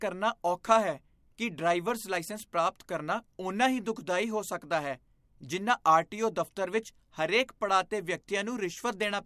ਕਰਨਾ ਔਖਾ ਹੈ ਕਿ ਡ੍ਰਾਈਵਰਜ਼ ਲਾਇਸੈਂਸ ਪ੍ਰਾਪਤ ਕਰਨਾ ਓਨਾ ਹੀ ਦੁਖਦਾਈ ਹੋ ਸਕਦਾ ਹੈ ਜਿੰਨਾ ਆਰ.ਟੀ.ਓ. ਦਫ਼ਤਰ ਵਿੱਚ ਹਰੇਕ ਪੜਾਅ 'ਤੇ ਵਿਅਕਤੀਆਂ ਨੂੰ ਰਿਸ਼ਵਤ ਦੇਣਾ